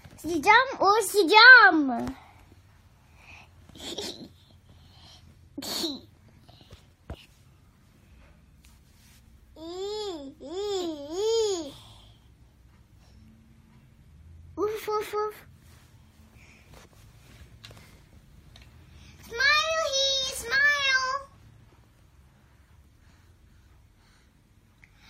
Сидям, о, сидям! woof, woof. Smiley, smile.